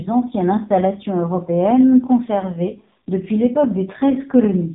ancienne installation européenne conservée depuis l'époque des Treize colonies.